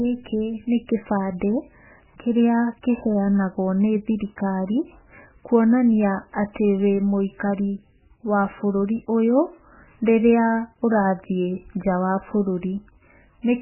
Gĩkĩ nĩ kĩbandĩ kĩríĩ kĩheanagwo nĩ thirikari kuonania atĩ wĩ mũikari wa bũrũri ũyũ rĩrĩa ũrathiĩ nja wa bũrũri. Nĩ